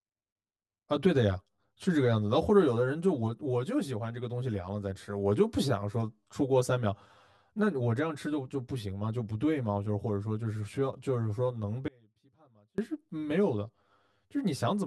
啊，对的呀，是这个样子的。或者有的人就我我就喜欢这个东西凉了再吃，我就不想说出锅三秒，那我这样吃就就不行吗？就不对吗？就是或者说就是需要就是说能被实没有的。就是你想怎